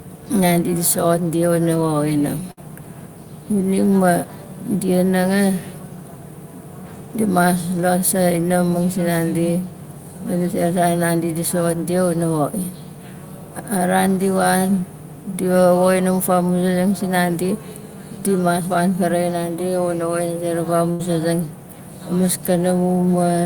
nandi di soxot dia wana woxinang xuning ma dia nanga di mas los a i naxamang sinandi pana zera zan nandi di soxot dia xuna woxin a ran di wan di wa woxin amu famuzasang sinandi di mas wan faraxain nandi xuna woxin a zera vamuzazing maskana mu uma